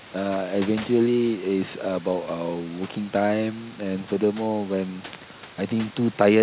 uh I eventually is about our working time and furthermore when I think too tired